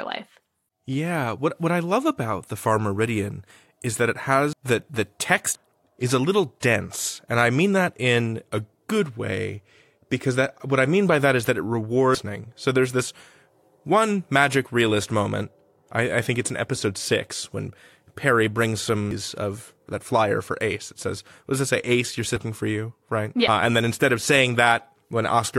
life. Yeah, what what I love about the Far Meridian is that it has that the text is a little dense. And I mean that in a good way because that what I mean by that is that it rewards listening. So there's this one magic realist moment. I, I think it's in episode six when Peri brings some copies of that flyer for Ace. It says, "What does it say? Ace, your sister looking for you." Right? Yes. Uh, and then instead of saying that, when Oscar